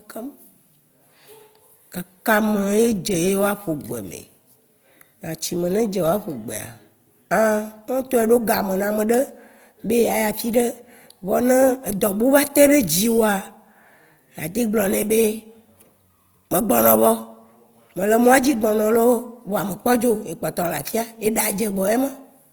Gaka me yé dzé be woa ƒogbé me? gatsimɛ né dzé bé woa ƒo gbéa. Ã, né wo ŋ'tɔ eɖo game nɛ ameɖe, bé ya yi afiɖé vɔ ne eɖɔ bu va teɖe dziwoa, ateŋ gblɔnè bé megbɔnɔ vɔ. Mele mɔɖzi gbɔnɔ lo, vɔa me kpɔ dzo. Ekpɔtɔ le afia. E ɖadzé vɔ éma.